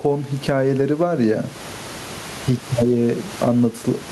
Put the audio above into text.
kon hikayeleri var ya. Hikaye anlatıl